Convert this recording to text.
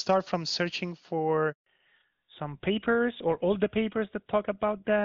start from searching for some papers or all the papers that talk about